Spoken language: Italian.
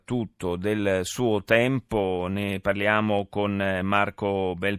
soprattutto del suo tempo. Ne parliamo con eh, Marco